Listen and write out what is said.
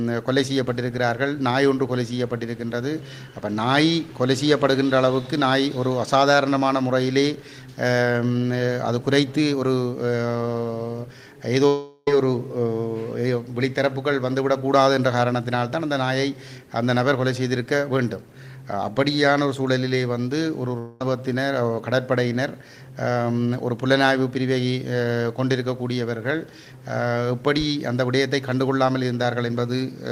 கொலை செய்யப்பட்டிருக்கிறார்கள் நாய் ஒன்று கொலை செய்யப்பட்டிருக்கின்றது அப்போ நாய் கொலை செய்யப்படுகின்ற அளவுக்கு நாய் ஒரு அசாதாரணமான முறையிலே அது குறைத்து ஒரு ஏதோ ஒரு வெளித்தரப்புகள் வந்துவிடக்கூடாது என்ற காரணத்தினால்தான் அந்த நாயை அந்த நபர் கொலை செய்திருக்க வேண்டும் அப்படியான ஒரு சூழலிலே வந்து ஒரு இராணுவத்தினர் கடற்படையினர் ஒரு புலனாய்வு பிரிவை கொண்டிருக்கக்கூடியவர்கள் எப்படி அந்த விடயத்தை கண்டுகொள்ளாமல் இருந்தார்கள் என்பது